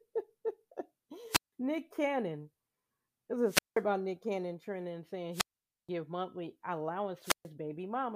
Nick Cannon. There's about Nick Cannon trending saying give monthly allowance baby mamas,